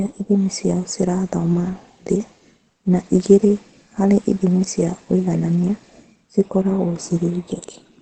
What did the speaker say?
ithimi ciao cirathoma thĩ na igĩrĩ harĩ ithimi cia ũiganania cikoragwo cirĩ njeke